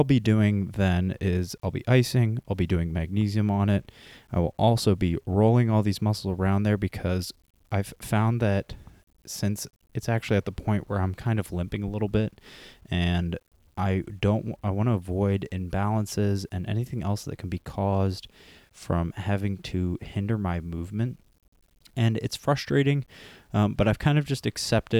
be doing then is I'll be icing, I'll be doing magnesium on it. I will also be rolling all these muscles around there because I've found that since it's actually at the point where I'm kind of limping a little bit and I don't I want to avoid imbalances and anything else that can be caused from having to hinder my movement. And it's frustrating, um, but I've kind of just accepted